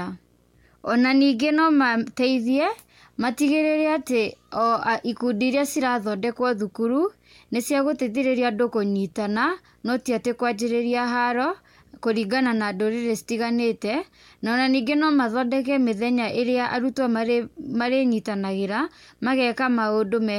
ona ningĩ no mateithie matigĩrĩre ati o a ikundi iria cirathondekwo thukuru nĩ cia gũteithĩrĩria andũ kũnyitana, no tiatĩ kwanjĩrĩria haro, kũringana na ndũrĩrĩ citiganĩte, nona ningĩ no mathondeke mĩthenya irĩa arutwo marĩnyitanagĩra, mageka maũndũ me